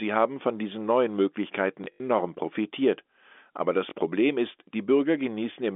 sie haben von diesen neuen Möglichkeiten enorm profitiert. Aber das Problem ist, die Bürger genießen im